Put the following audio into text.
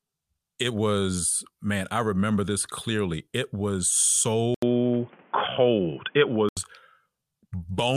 it was, man, I remember this clearly. It was so cold. It was bone